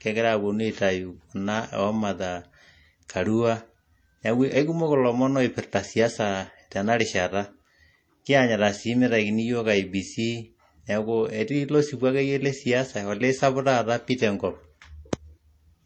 kegirai aitayu kuna oomatha karua neeku keikumok ilomon oipirta ilomon le siasa kianyita sii meitakini iyiok IBCE etii ilo siwuo lesiasa akeyie esapuk tenkop.